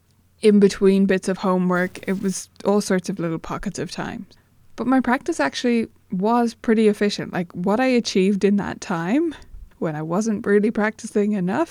in between bits of homework. It was all sorts of little pockets of time. But my practice actually was pretty efficient. Like what I achieved in that time when I wasn't really practicing enough